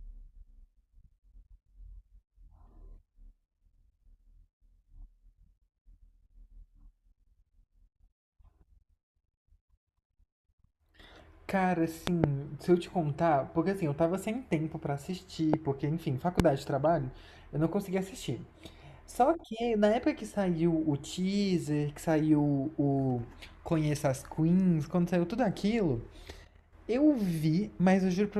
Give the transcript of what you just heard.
Cara, assim, se eu te contar, porque assim, eu tava sem tempo pra assistir, porque enfim, faculdade, trabalho, eu não consegui assistir. Só que na época que saiu o teaser, que saiu o Conheça as Queens, quando saiu tudo aquilo, eu vi, mas eu juro pra